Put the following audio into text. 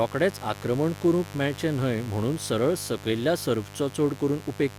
रोखडेंच आक्रमण करूंक मेळचें न्हय म्हणून सरळ सकयल्ल्या सर्व्हचो चड करून उपेग